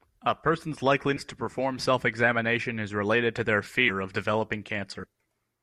A person's likeliness to perform self-examination is related to their fear of developing cancer.